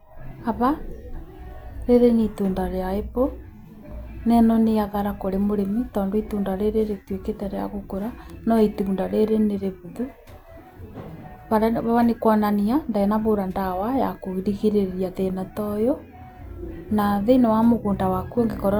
Aba rĩrĩ nĩ itunda rĩa apple na ĩno nĩ athara kurĩ mũrĩmi tondũ itunda rĩrĩ rĩtuĩkĩte rĩa gukũra no itũnda riri nĩ rĩbuthu. Aba nĩ kuonania ndanabura ndawa ya kũrigĩriria thĩna ta ũyũ na thĩinĩ wa mũgũnda waku ũngĩkorwo